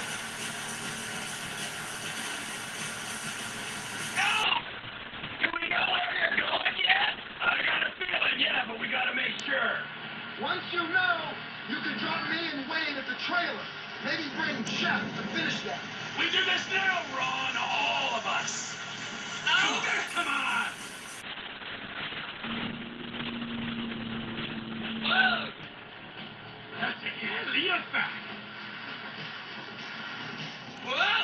Once you know, you can drop me and Wayne at the trailer. Maybe bring Jeff to finish that. We do this now, Ron, all of us. Oh, come on. Bug! That's it, yeah, Leah's back.